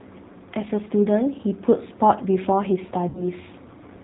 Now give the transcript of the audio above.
as a student he put sport before his studies